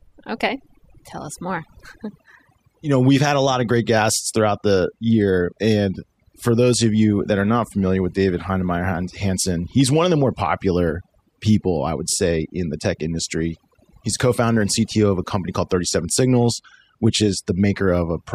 Okay. Tell us more. you know, we've had a lot of great guests throughout the year. And for those of you that are not familiar with David Heinemeier Hansson, he's one of the more popular people, I would say, in the tech industry. He's co founder and CTO of a company called 37 Signals, which is the maker of a